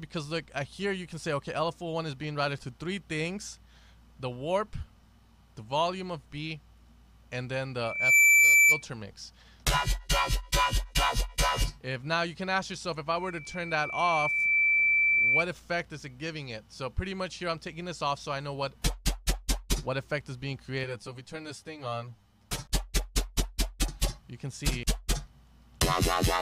because look, here you can say, okay, LFO one is being routed to three things. The warp, the volume of B, and then the F, the filter mix. If now you can ask yourself, if I were to turn that off, what effect is it giving it? So pretty much here I'm taking this off so I know what what effect is being created. So if we turn this thing on, you can see